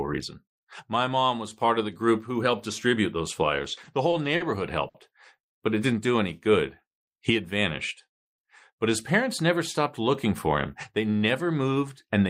reason. My mom was part of the group who helped distribute those flyers. The whole neighborhood helped, but it didn't do any good. He had vanished. But his parents never stopped looking for him. They never moved and they